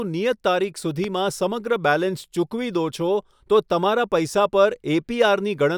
નિયત તારીખ સુધીમાં સમગ્ર બેલેન્સ ચૂકવી દો છો, તો તમારા પૈસા પર એપીઆરની